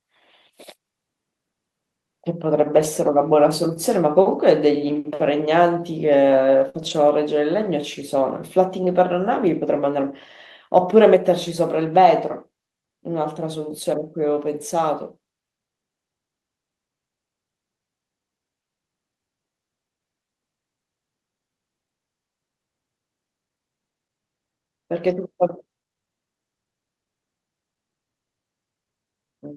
che potrebbe essere una buona soluzione, ma comunque degli impregnanti che facciano reggere il legno ci sono. Il flatting per le navi potremmo andare, oppure metterci sopra il vetro, un'altra soluzione a cui avevo pensato. Perché tu... E,